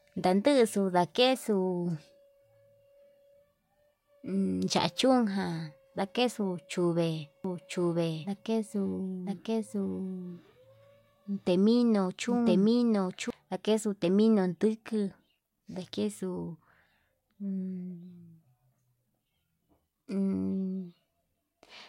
ndanduxu ndakexu un cha chúnjan ndakexu chuve ndakexu teminu chún ndakexu teminun nduku, ndakexuu uun uun